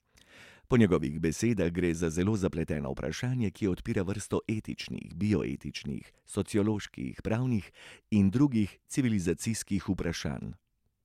Po njegovih besedah gre za zelo zapleteno vprašanje, ki odpira vrsto etičnih, bioetičnih, socioloških, pravnih in drugih civilizacijskih vprašanj.